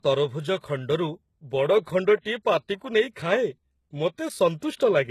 ତରଭୁଜ ଖଣ୍ଡରୁ ବଡ଼ ଖଣ୍ଡଟିଏ ପାଟିକୁ ନେଇ ଖାଏ, ମୋତେ ସନ୍ତୁଷ୍ଟ ଲାଗେ।